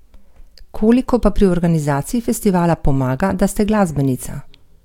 Koliko pa pri organizaciji festivala pomaga, da ste glasbenica?